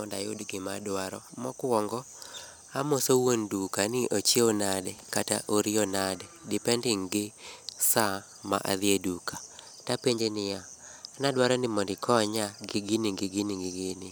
mondayud gimadwaro. Mokwongo, amoso wuon duka ni ochieo nade kata oriyo nade depending gi sa ma adhie e duka. Tapenje niya, nadwaro nimondo ikonya gi gini gi gini gi gini.